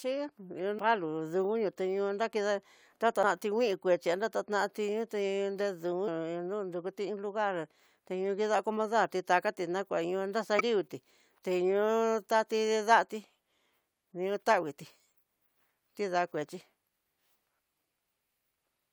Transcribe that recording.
siii yuno palo kú nruté ño'o nrakida tata tanti nguikuéxhi natatanti yute nredu'u ñoo no nrukuti iin lugar tiño tida comodarti takati nakueño, nraxa nriviti teño tati danti ñotaviti tidakuexhí.